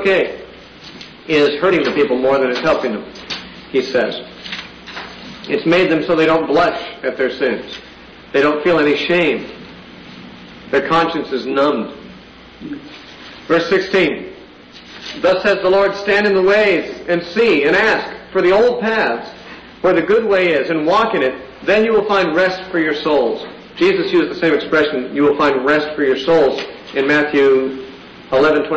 okay, is hurting the people more than it's helping them, he says. It's made them so they don't blush at their sins. They don't feel any shame. Their conscience is numbed. Verse 16 Thus says the Lord, Stand in the ways and see and ask for the old paths where the good way is and walk in it. Then you will find rest for your souls. Jesus used the same expression, you will find rest for your souls, in Matthew 11:29